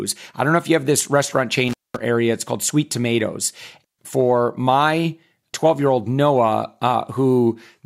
I don't know if you have this restaurant chain area, it's called Sweet Tomatoes. For my 12 year old Noah, uh, who